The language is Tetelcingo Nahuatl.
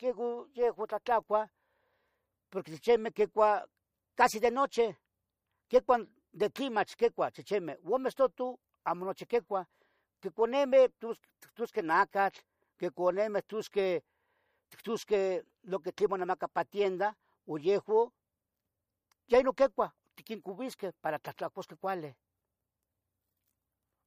yehua, yehua tlahtlacua, porque chichimeh. quicuah casi de nochi, quicuah de tlin mach quicuah chichimeh o mistotu, amo nochi quicuah quicu nemeh tus tusqueh nacatl, quicu nemeh tusqueh tictusqueh lo que tlin monamaca pa tienda o yehoun yeh noquicuah tiquincovisqueh para tlahtlocuasqueh cuale.